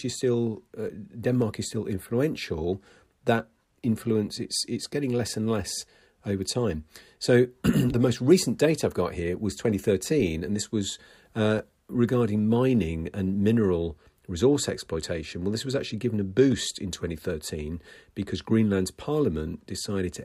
is still, uh, Denmark is still influential, that influence it's it's getting less and less over time. So the most recent data I've got here was 2013, and this was uh, regarding mining and mineral resource exploitation. Well, this was actually given a boost in 2013 because Greenland's parliament decided to